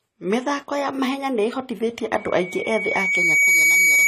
mĩthako ya mahenya nĩ ĩhotithĩtie andũ aingĩ ethĩ a Kenya kũgĩa na mĩoroto